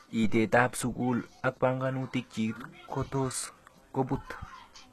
Itet ap sukul ak panganutik chik ko tos koput.